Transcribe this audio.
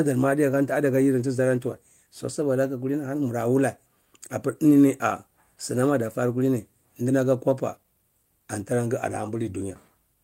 ma adi aka yidirni tara ati wa soboda haka kulini eni ahani murada wuleh apir enini sinam ada fara kulini ndinam aka kwapa antra anti ahbuli dunya